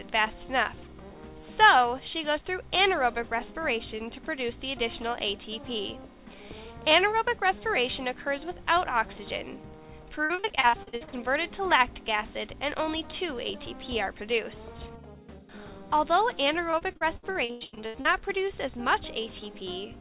it fast enough. So, she goes through anaerobic respiration to produce the additional ATP. Anaerobic respiration occurs without oxygen. Pyruvic acid is converted to lactic acid and only 2 ATP are produced. Although anaerobic respiration does not produce as much ATP,